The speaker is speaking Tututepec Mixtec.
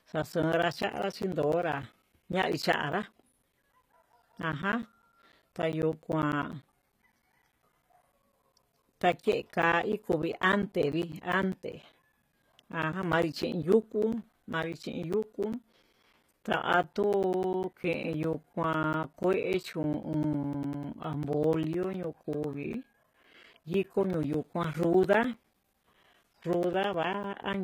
naxonra cha'a chinndonrá ñavii chanrá ajan tayuu kuán ateke ka'a kuvii ante vii ante manri ché yukuu, manri chen yukuu xa'a tuu ku keyuu kuan ken chún anbolio yuu kuvii yiko no'o koó ruda, ruda va'a